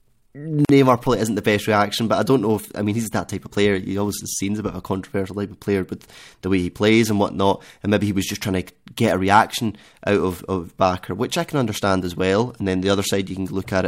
Neymar probably isn't the best reaction, but I don't know if I mean he's that type of player. He always seems a bit of a controversial type of player with the way he plays and whatnot. And maybe he was just trying to get a reaction out of of Bakker, which I can understand as well. And then the other side you can look at it